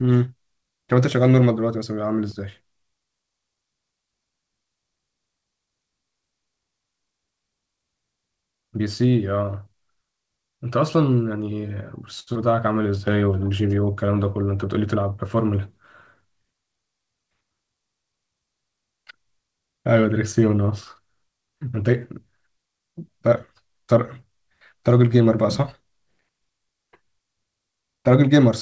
امم طب انت شغال نورمال دلوقتي مثلا بيبقى عامل ازاي بي سي اه انت اصلا يعني البروسيسور بتاعك عامل ازاي والجي بي يو والكلام ده كله انت بتقولي بتلعب فورمولا ايوه دريكسيون اصلا انت انت انت راجل جيمر بقى صح؟ انت راجل جيمر